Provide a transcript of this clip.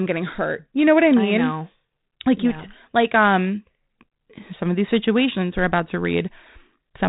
getting hurt. You know what I mean? I like, you, yeah. t- like, um, some of these situations we're about to read some